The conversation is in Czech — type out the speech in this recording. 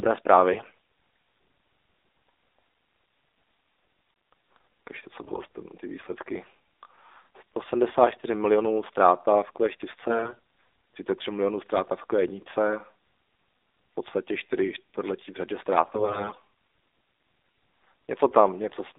dobré zprávy. Kažte, co bylo ty výsledky. 174 milionů ztráta v Q4, 33 milionů ztráta v Q1, v podstatě 4 čtvrtletí v řadě ztrátové. Něco tam, něco,